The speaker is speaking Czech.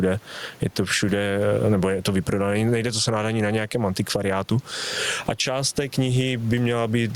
je to všude, nebo je to vyprodané, nejde to sehnat ani na nějakém antikvariátu. A část té knihy by měla být